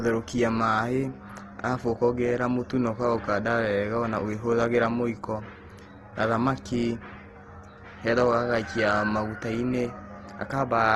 gũtherũkia maĩ, arabu ũkongerera mũtu ũkaũkanda wega ona ũkĩhũthagĩra mũiko, gathamaki kendaga ũgagaikia magutainĩ, gakamba